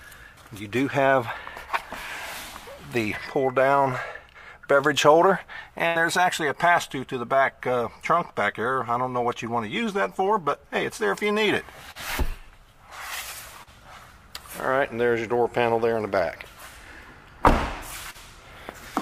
You do have the pull down beverage holder and there's actually a pass-through to the back uh, trunk back here I don't know what you want to use that for but hey it's there if you need it all right and there's your door panel there in the back